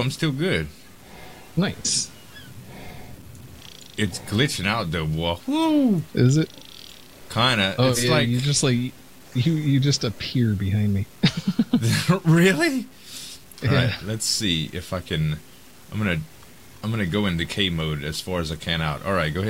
I'm still good. Nice it's glitching out though, boy. Woo! Is it? Kinda. Oh, it's yeah, like you just like you you just appear behind me. really? All yeah. let's see if I can. I'm gonna, I'm gonna go into K mode as far as I can out. All right, go ahead